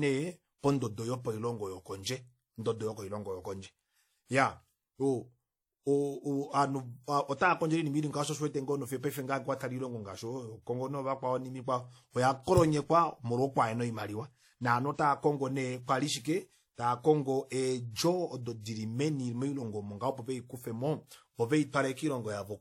nee pandodo yokoilongo yopondje ododo yokoilongo yokondje iyaa ovanhu otaakondjele oinima ili ngaho shoo osho uwete ngoo nopaife ngeenge owatale oilongo ihapu ngaashi oo congo noovakwao oyakolonyekwa omolwo kuhena oimaliwa novanhu ota vakongo nee kwali shike taakongo eedjo odo dili meni moilongo oyo ngaho opo veikufemo voo veitwale koilongo yavo